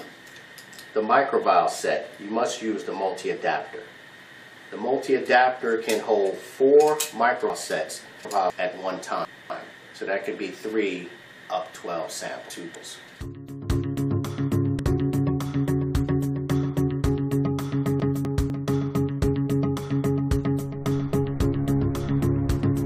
the microvial set, you must use the multi-adapter. The multi-adapter can hold four microvial sets at one time. So that could be three up to 12 samples.